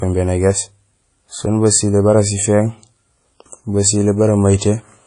béén égéés soon basilé bara sifééŋ, basilé bara mayitee,